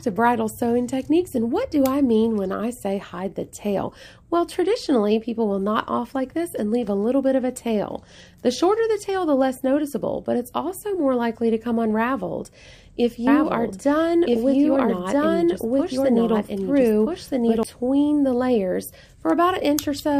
to Bridal Sewing Techniques. And what do I mean when I say hide the tail? Well, traditionally, people will knot off like this and leave a little bit of a tail. The shorter the tail, the less noticeable, but it's also more likely to come unraveled. If you are done with your knot and you just push the needle through between the layers for about an inch or so,